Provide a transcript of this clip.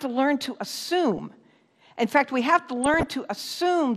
to learn to assume. In fact, we have to learn to assume